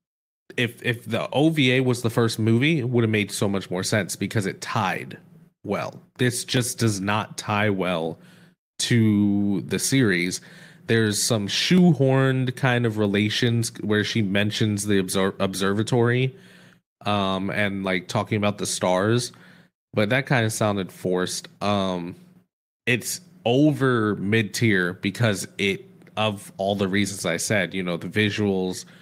if if the OVA was the first movie, it would have made so much more sense because it tied well. This just does not tie well to the series. There's some shoehorned kind of relations where she mentions the observatory um and like talking about the stars, but that kind of sounded forced. Um it's over mid-tier because it of all the reasons I said, you know, the visuals,